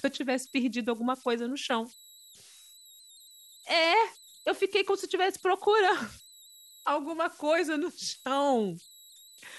eu tivesse perdido alguma coisa no chão. É, eu fiquei como se eu estivesse procurando alguma coisa no chão.